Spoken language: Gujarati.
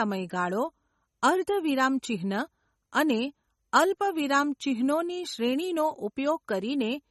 સમયગાળો અર્ધવિરામચિહ્ન અને અલ્પવિરામચિહ્નોની શ્રેણીનો ઉપયોગ કરીને